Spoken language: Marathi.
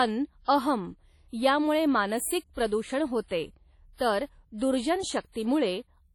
अन् अहं यामुळे मानसिक प्रदूषण होते, तर दुर्जन शक्तीमुळे